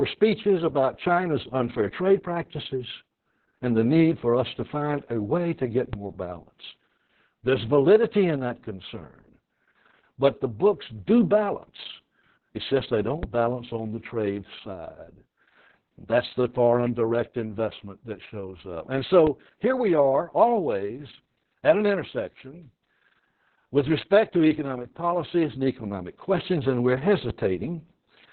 speeches about China's unfair trade practices and the need for us to find a way to get more balance. There's validity in that concern, but the books do balance. It's just they don't balance on the trade side. That's the foreign direct investment that shows up. And so here we are, always at an intersection with respect to economic policies and economic questions, and we're hesitating.